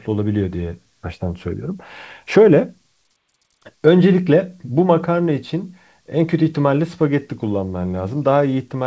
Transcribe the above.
olabiliyor diye baştan söylüyorum. Şöyle. Öncelikle bu makarna için en kötü ihtimalle spagetti kullanman lazım. Daha iyi ihtimalle